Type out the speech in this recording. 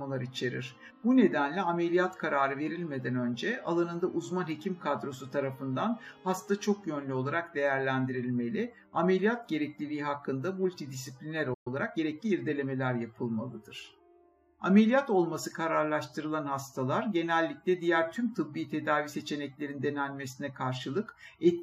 içerir. Bu nedenle ameliyat kararı verilmeden önce alanında uzman hekim kadrosu tarafından hasta çok yönlü olarak değerlendirilmeli, ameliyat gerekliliği hakkında multidisipliner olarak gerekli irdelemeler yapılmalıdır. Ameliyat olması kararlaştırılan hastalar genellikle diğer tüm tıbbi tedavi seçeneklerin denenmesine karşılık etkili